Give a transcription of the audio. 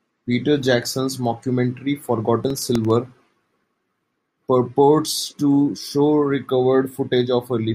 Peter Jackson's mockumentary "Forgotten Silver" purports to show recovered footage of early